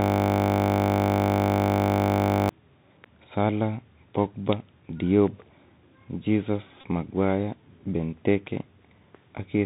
16/06/2019: Salah, Pogba. Diop, Jesus, Maguire, Benteke,